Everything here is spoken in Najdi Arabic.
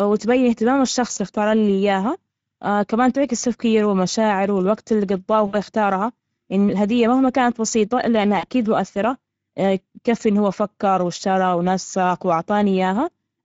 وتبين اهتمام الشخص، ال اختار لي إياها، كمان تعكس تفكيره ومشاعره والوقت ال جضاه وهو يختارها إن الهدية مهما كانت بسيطة إلا أنا أكيد مؤثرة. كفي إنه هو فكر وإشترى ونسق وأعطاني إياها